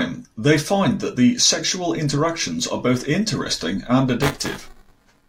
they find that the sexual interactions are both interesting and addictive.